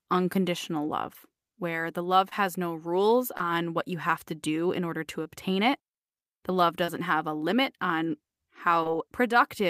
unconditional love, where the love has no rules on what you have to do in order to obtain it. The love doesn't have a limit on how productive